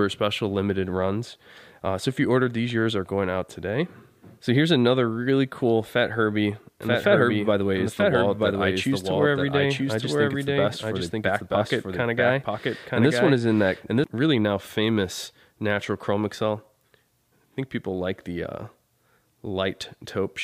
were special limited runs. Uh, so if you ordered these, yours are going out today. So here's another really cool Fat Herbie and the Fat Herb, by the way, is the wallet that I choose to wear every day. I just think it's the best for the back pocket kind of guy. And this one is in that really now famous natural chrome excel. I think people like the uh, light taupe